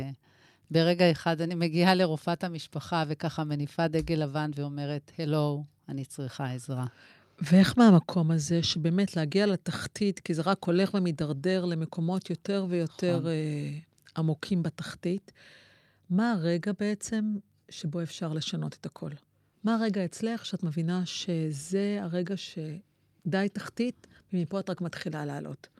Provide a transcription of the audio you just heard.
וברגע אחד אני מגיעה לרופאת המשפחה, וככה מניפה דגל לבן ואומרת, הלו, אני צריכה עזרה. ואיך מהמקום הזה, שבאמת להגיע לתחתית, כי זה רק הולך ומידרדר למקומות יותר ויותר נכון. uh, עמוקים בתחתית, מה הרגע בעצם שבו אפשר לשנות את הכל. מה הרגע אצלך שאת מבינה שזה הרגע שדי תחתית, ומפה את רק מתחילה לעלות?